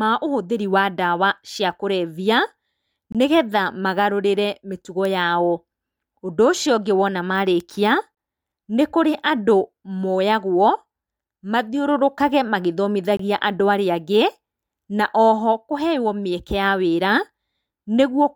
ma ũhũthĩri wa ndawa cia kũrebia nĩgetha magarũrĩre mĩtũgo yao. Ũndũ ũcio ũngĩ wona marĩkia nĩ kũrĩ andũ moyagwo, mathiũrũrũkage magĩthomithagia andũ arĩa angĩ, na oho kũheo mĩeke ya wĩra nĩguo